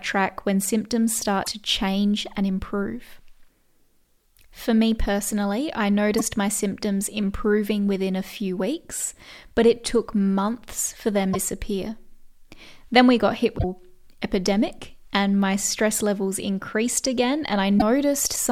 track when symptoms start to change and improve. For me personally, I noticed my symptoms improving within a few weeks, but it took months for them disappear. Then we got hit whole epidemic and my stress levels increased again, and I noticed some